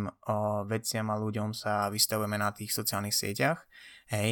o, veciam a ľuďom sa vystavujeme na tých sociálnych sieťach, hej,